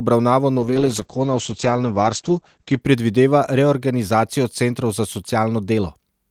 obravnavo novele zakona o socialnem varstvu, ki predvideva reorganizacijo centrov za socialno delo.